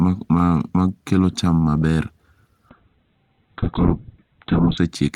ma makelo cham maber kakoro cham osechiek